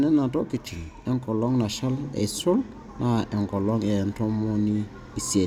nenotoki enkolong nashal aisul naa enkolong e ntomoni isiet